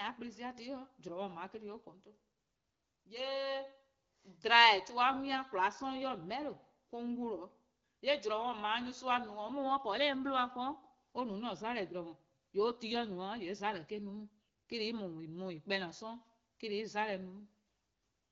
:a 'kplen-a-dhih' eh-: :korn dhih zorn :we-eh :daa eh :korn 'on 'ton. :yee' dhlen-chuh'-a we-a :kwlaa 'sororn' 'yor :meheh'lo: me-: 'on 'wluh-dih-' zorn :we-eh :dao' nyorsoa :no-dih-a or po-dih-a 'on dha 'bluhba ken-', or no 'an-a' 'mona: :we-eh:, eh-: :korn dhih :mor or 'nyni 'o :yee' 'mona:-a no 'on, eh-: :korn dhih :en :me :en :korn kpor+ :ne-a 'sororn' 'de en 'mona:-a no 'on